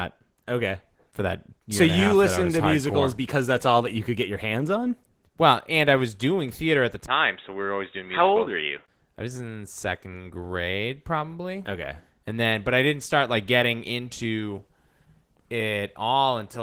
that. Okay. For that. So you listened to musicals because that's all that you could get your hands on. Well, and I was doing theater at the time, so we were always doing musicals. How old are you? I was in second grade probably. Okay. And then, but I didn't start like getting into it all until